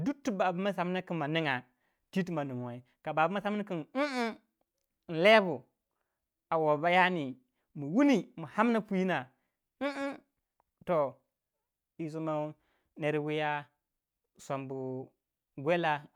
duk tu babamo samna mninga twiti maningoi ka babamu samni kin inlebu a wo bayani ma wuni ma amma apu nyina to isoma ner wuya sombu gwela